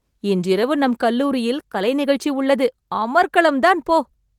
இன்று இரவு நம் கல்லூரியில் கலை நிகழ்ச்சி உள்ளது. அமர்க்களம்தான் போ !